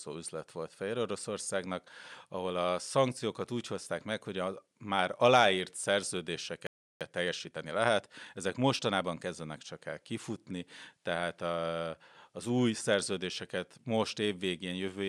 hozó üzlet volt Fehér Oroszországnak, ahol a szankciókat úgy hozták meg, hogy a már aláírt szerződéseket teljesíteni lehet. Ezek mostanában kezdenek csak el kifutni, tehát a az új szerződéseket most évvégén, jövő